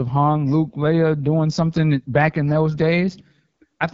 of Han, Luke, Leia doing something back in those days? I